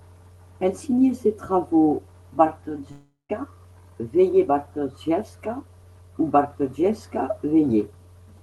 Elle signait ses travaux Bartoszewska, Veillet-Bartoszewska ou Bartoszewska-Veillet.